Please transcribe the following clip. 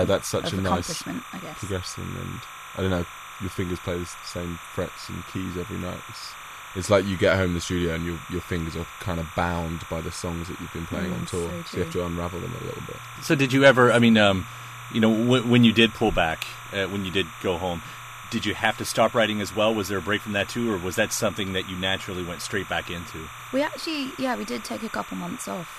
that's such a nice accomplishment, I guess. Progression and I don't know your fingers play the same frets and keys every night. It's it's like you get home in the studio and your your fingers are kind of bound by the songs that you've been playing mm, on tour. So, so, you have to unravel them a little bit. So did you ever? I mean, um, you know, w- when you did pull back, uh, when you did go home, did you have to stop writing as well? Was there a break from that too, or was that something that you naturally went straight back into? We actually, yeah, we did take a couple months off